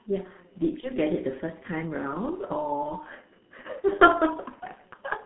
ya did get it the first time round or